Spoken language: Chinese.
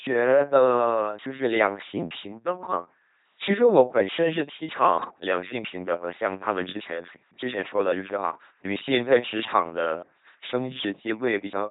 觉得就是两性平等啊。其实我本身是提倡两性平等的，像他们之前之前说的，就是啊，女性在职场的升职机会比较